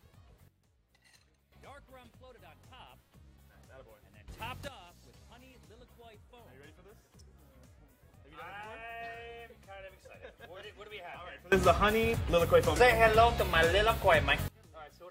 Dark rum floated on top. That boy. And then topped off with honey lilikoi foam. Are you ready for this? Have you done I'm kind of excited. what, do, what do we have? All right, so this is the honey lilikoi foam. Say hello to my lilikoi, Mike. All right, so what